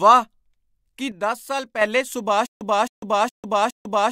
ਵਾਹ ! ਕੀ ਦਸ ਸਾਲ ਪਹਿਲੇ ਸੁਭਾਸ਼